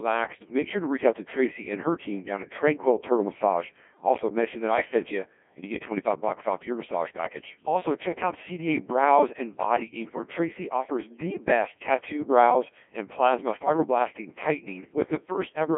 relaxed, make sure to reach out to Tracy and her team down at Tranquil Turtle Massage. Also mention that I sent you and you get 25 bucks off your massage package. Also, check out CDA Brows and Body Ink, where Tracy offers the best tattoo brows and plasma fibroblasting tightening with the first ever